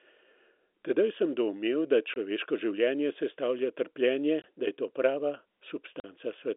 Tedaj sem doumel, da človeško življenje sestavlja trpljenje, da je to prava substanca